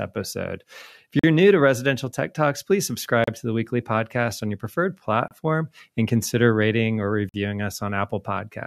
episode. If you're new to Residential Tech Talks, please subscribe to the weekly podcast on your preferred platform and consider rating or reviewing us on Apple Podcasts.